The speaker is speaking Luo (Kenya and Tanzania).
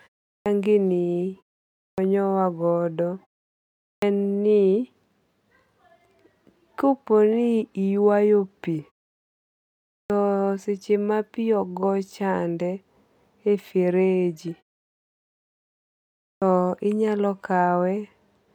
tangi ni konyo wa godo en ni kopo ni iywayo pi to seche ma pi ogo chandi e fereji to inyalo kawe